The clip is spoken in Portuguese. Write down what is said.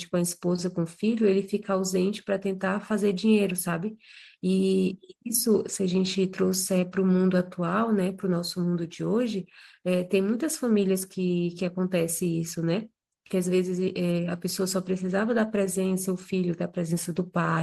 com a esposa, com o filho, ele fica ausente para tentar fazer dinheiro, sabe? E isso, se a gente trouxer para o mundo atual, né, para o nosso mundo de hoje, é, tem muitas famílias que, que acontece isso, né? que às vezes eh, a pessoa só precisava da presença, o filho da presença do pai,